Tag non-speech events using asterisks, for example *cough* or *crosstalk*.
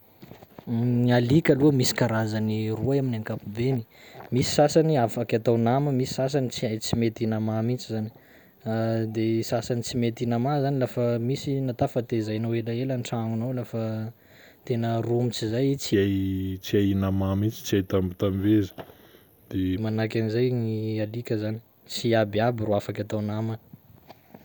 *hesitation* Ny alika aloha misy karazany roe amin'ny ankapobeny: misy sasany afaky atao nama, misy sasany tsy hay- tsy mety inama mihitsy zany; *hesitation* de sasany tsy mety inama zany lafa misy nata fa tezainao elaela an-tragnonao lafa tena romotsy zay i tsy hay- tsy hay inama mihitsy, tsy hay tambitambezy, de manahaky an'izay gny alika zany, tsy iabiaby ro afaky atao nama.